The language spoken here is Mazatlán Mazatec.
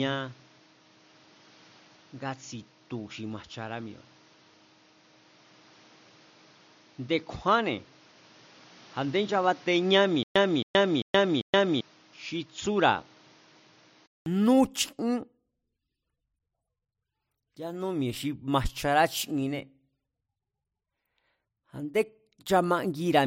ngátsi tu xi majchará mi̱e̱ba̱, nde̱kjúánne̱ a̱ndé nchabateñá mi̱e̱ xi tsúra̱ ñú chín, yanú mi̱e̱ xi majchará nú chinné, a̱ndé nchamangira̱